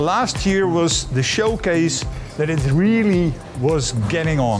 Last year was the showcase that it really was getting on.